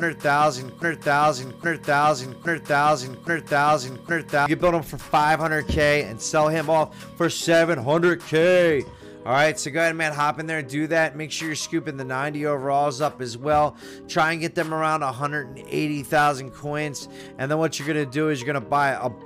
700,000 you can build them for 500K and sell him off for 700K. All right, so go ahead, man, hop in there, do that. Make sure you're scooping the 90 overalls up as well. Try and get them around 180,000 coins. And then what you're going to do is you're going to buy a